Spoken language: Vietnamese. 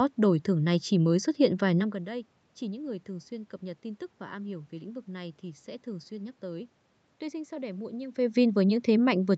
đổi thưởng này chỉ mới xuất hiện vài năm gần đây, chỉ những người thường xuyên cập nhật tin tức và am hiểu về lĩnh vực này thì sẽ thường xuyên nhắc tới. Tuy sinh sau đẻ muộn nhưng Fevin với những thế mạnh vượt